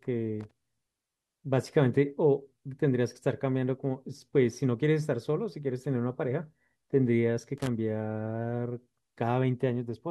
porque Básicamente, o tendrías que estar cambiando como, s- pues si no quieres estar solo, si quieres tener una pareja, tendrías que cambiar cada 20 años de esposa,